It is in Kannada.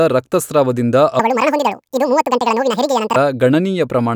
ರಕ್ತಸ್ರಾವದಿಂದ ಅವಳು ಮರಣಹೊಂದಿದಳು, ಇದು ಮೂವತ್ತು ಗಂಟೆಗಳ ನೋವಿನ ಹೆರಿಗೆಯ ನಂತರ ಗಣನೀಯ ಪ್ರಮಾಣದ